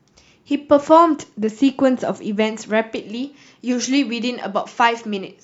he performed the sequence of events rapidly usually within about five minutes